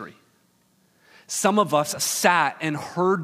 Some of us sat and heard